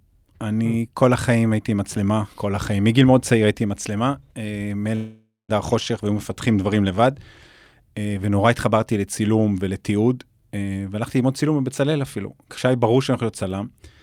אני mm. כל החיים הייתי עם מצלמה, כל החיים. מגיל מאוד צעיר הייתי עם מצלמה, אה, מאלה חדר חושך והיו מפתחים דברים לבד, אה, ונורא התחברתי לצילום ולתיעוד, אה, והלכתי ללמוד צילום בבצלאל אפילו. כשהיה ברור שאני הולך להיות צלם,